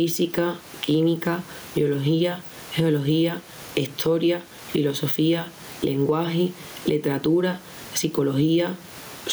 Física, Química, Biología, Geología, Estoria, Filosofía, Lenguagi, Letratura, Sicología,